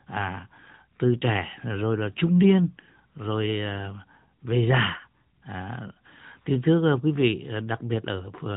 à từ trẻ rồi là trung niên rồi à, về già à, thì thưa à, quý vị à, đặc biệt ở